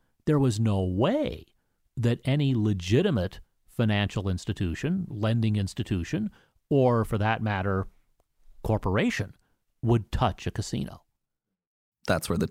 there was no way that any legitimate financial institution, lending institution, or for that matter, corporation would touch a casino. That's where the